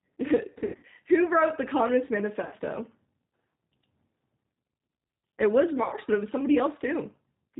Who wrote the Communist Manifesto? It was Marx, but it was somebody else too. Do